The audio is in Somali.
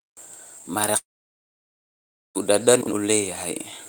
maraq dadan uu leeyahy.